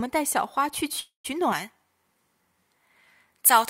们带小花去取暖。澡堂里